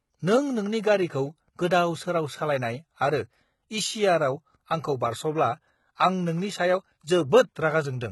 नों नोंनि गारिखौ गोदाव-सोराव सालायनाय आरो इ.सि.आर.आव आंखौ बारस'ब्ला आं नोंनि सायाव जोबोद रागा जोंदों!